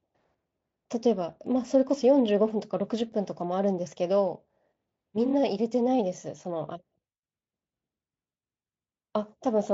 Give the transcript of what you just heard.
例えば、まあ、それこそ45分とか60分とかもあるんですけど、みんな入れてないです。その、あ、あ、多分そ